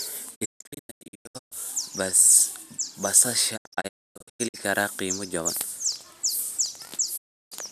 Spinach iyo basasha ayaa lagu heli karaa qiimo wanaagsan.